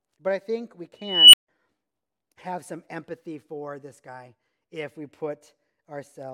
But I think we can have some empathy for this guy if we put ourselves